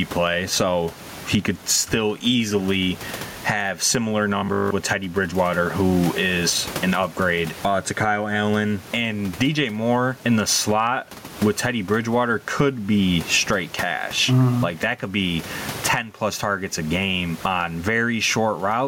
play, so he could still easily have similar numbers with Teddy Bridgewater, who is an upgrade uh, to Kyle Allen. And DJ Moore in the slot with Teddy Bridgewater could be straight cash. Mm. Like that could be 10 plus targets a game on very short